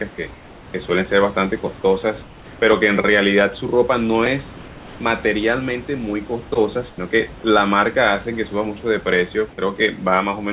que, que suelen ser bastante costosas, pero que en realidad su ropa no es materialmente muy costosa, sino que la marca hace que suba mucho de precio. Creo que va más o menos